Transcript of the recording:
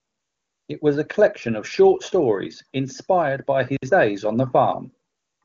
It was a collection of short stories inspired by his days on the farm.